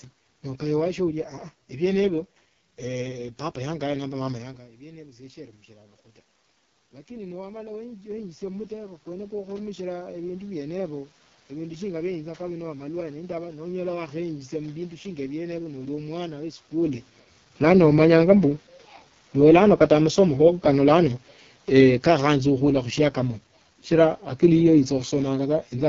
nokaya wasio biene ibo papa yangaya nomba mama yangaye biene ilyo ise sindomishinanga ta lakini wamalo wainjisia mumutego kwa kunimushila bindu biene ebo ebindu shinga bia enjaka ino amalwa shinga biene ibo neibe mwene wa iskali bulano umanyanga mbu ibe bulano kata amasoma ke ka bulano kabecha khandi khuila mshiakano sichila akili iyo ichakhusomanga